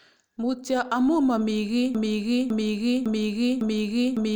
Mutyo amu mami kiy